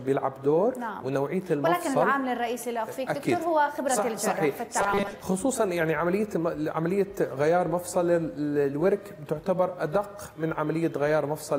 بيلعب دور نعم. ونوعيه المفصل ولكن العامل الرئيسي لا اخفيك دكتور هو خبره صح الجراح صحيح في التعامل صحيح خصوصا يعني عمليه عمليه غيار مفصل الورك تعتبر ادق من عمليه غيار مفصل